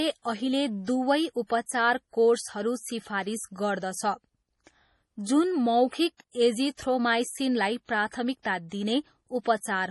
अहिले दुवै उपचार कोर्सहरू सिफारिस गर्दछ, जुन मौखिक एजिथ्रोमाइसिनलाई प्राथमिकता दिइने उपचार